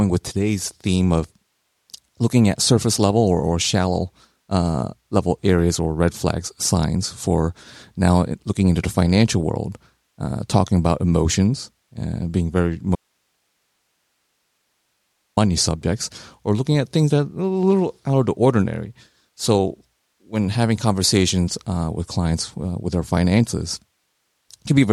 with today's theme of looking at surface level or, or shallow uh, level areas or red flags signs for now looking into the financial world, uh, talking about emotions. Uh, being very emotionally money subjects, or looking at things that are a little out of the ordinary. So, when having conversations uh, with clients with our finances, can be